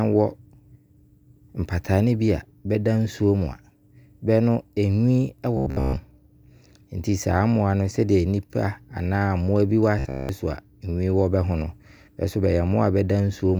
wɔ, mpataa no bi a, bɛda nsuo mu a, bɛ no nwii wɔ bɛho. Nti saa mmoa no sɛdeɛ nipa anaa mmoa bi wɔ asaase so a nwii wɔ bɛho no, bɛ nso bɛyɛ mmoa bɛda nsuo